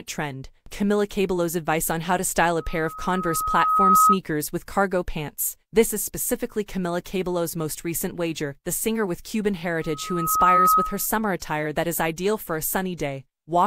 trend. Camila Cabello's advice on how to style a pair of Converse platform sneakers with cargo pants. This is specifically Camila Cabello's most recent wager, the singer with Cuban heritage who inspires with her summer attire that is ideal for a sunny day